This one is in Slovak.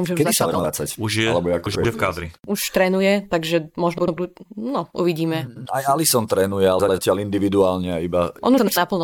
že už Kedy začal. sa vrácať? Už je, Alebo ako už je v kádri. Už trénuje, takže možno budú, no, uvidíme. Mm, aj Alison trénuje, ale zatiaľ individuálne iba... On už sa naplno